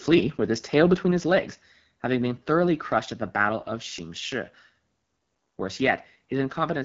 flee with his tail between his legs, having been thoroughly crushed at the Battle of Xingshi. Worse yet, his incompetence